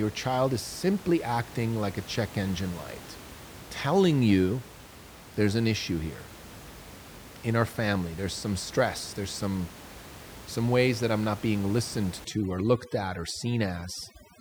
Your child is simply acting like a check engine light, telling you there's an issue here in our family. There's some stress, there's some some ways that I'm not being listened to or looked at or seen as